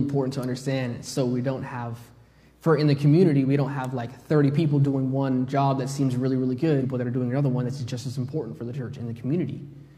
important to understand so we don't have, for in the community, we don't have like 30 people doing one job that seems really, really good people that are doing another one that's just as important for the church and the community.